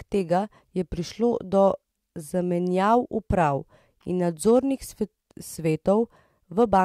tega je prišlo do zamenjav uprav in nadzornih svetov v